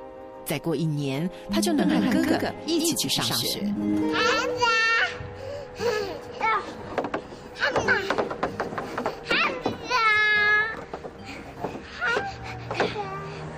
再过一年，她就能和哥哥一起去上学。